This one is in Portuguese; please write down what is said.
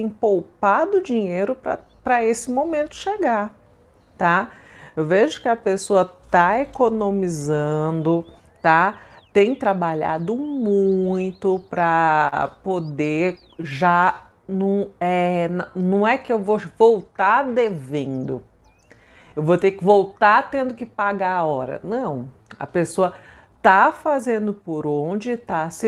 poupado dinheiro para esse momento chegar, tá? Eu vejo que a pessoa tá economizando, tá? Tem trabalhado muito para poder já não é, não é que eu vou voltar devendo. Eu vou ter que voltar tendo que pagar a hora. Não, a pessoa está fazendo por onde, está se